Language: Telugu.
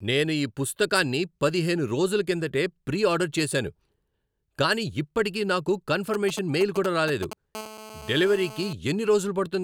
నేను ఈ పుస్తకాన్ని పదిహేను రోజుల కిందటే ప్రీ ఆర్డర్ చేసాను కానీ ఇప్పటికీ నాకు కన్ఫర్మేషన్ మెయిల్ కూడా రాలేదు. డెలివరీకి ఎన్ని రోజులు పడుతుంది?